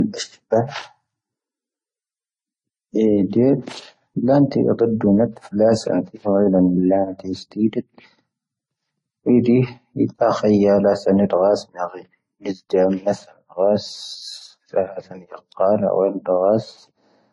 ⵉⵙⴱⴰⵀ. ⴻⴷⵉⵍ. ⵍⴰⵏⵜⴻ ⵉⵇⴰⴷⵓⵏⴰⵜ. ⴼⵍⴰⴰⵙ ⴰⵏⵜⵉ. ⵔⴰⵉⵍⴰⵏ ⵍⴰⵏⵜⴻ ⵉⵙⵜⵉⴷⵉⵜ. ⵡⵉⴷⵉ. ⵎⵉⴷⴰⴰⴽⵉⵢⵢⴰ. ⵍⴰⵙⴰⵏ ⵉⴷⵔⴰⵙⵙ ⵏⴰⴳⵀⵉⵍ. ⵎⵉⵙⴷⴰ ⵎⵏⴰ ⵙⴰⵏ. ⵔⴰⵙⵙ. ⵙⴰⵀⵜⴰⵏ ⵉⵇⵇⴰⵔⴰ. oⵏ ⵉⴷⵔⴰⵙⵙ.